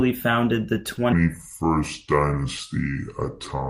founded the Twenty-First dynasty at Tanis.